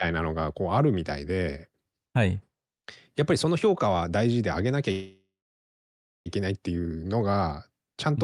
たいなのがこうあるみたいで、はい。やっぱりその評価は大事で上げなきゃいけないっていうのが、ちゃんと